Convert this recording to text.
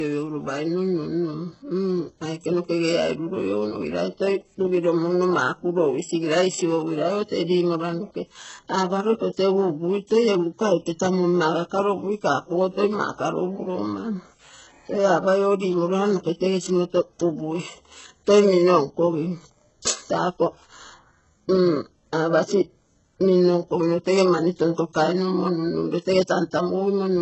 ioioropainum nunnum. Mmm aike nokege airuro ogo nogirai toi rugeruro maklero ui, tee rimorora noke aparo iko tegu upui. Toi egu iko aike tai omi magakaro upui, kaku ogo toi magakaro upuro omam. Toi apai oo rimorora noke tege simoto upai, toi minno nkogim tako mm apasi, minno nkogim. Tako mm apasi, minno nko gino tege mani tontokainummo nunnum pio tege tan tamugogimo